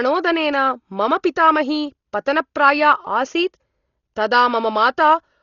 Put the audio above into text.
प्रणोदनेन मम पितामही पतनप्राया आसीत् तदा मम माता